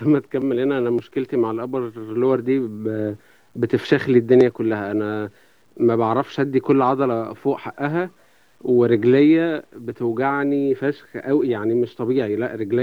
ما تكمل هنا انا مشكلتي مع الابر لور دي ب- بتفشخ لي الدنيا كلها انا ما بعرفش ادي كل عضله فوق حقها ورجليا بتوجعني فشخ قوي يعني مش طبيعي لا